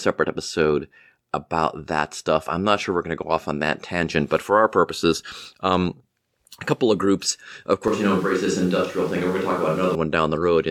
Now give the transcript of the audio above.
separate episode about that stuff. I'm not sure we're going to go off on that tangent, but for our purposes, um, a couple of groups, of course, you know, embrace this industrial thing, and we're going to talk about another one down the road